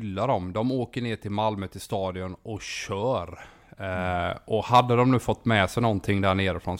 hylla dem. De åker ner till Malmö till stadion och kör. Eh, och hade de nu fått med sig någonting där nerifrån